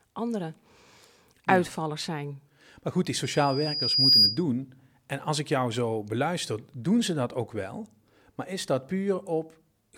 andere uitvallers zijn. Maar goed, die sociaal werkers moeten het doen. En als ik jou zo beluister, doen ze dat ook wel. Maar is dat puur op